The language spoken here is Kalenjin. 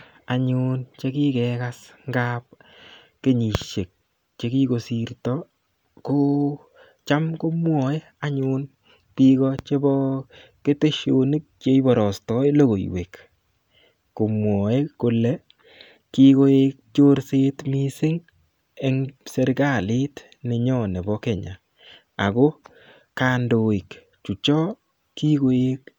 anyun chekikekas ngap kenyishek chekikosirto cham komwoe anyun biik chebo keteshonik cheiborosto logoiwek komwoe kole kikoet chorset mising en serkalit nenyon nepo kenya ako kandoik chechok kikoik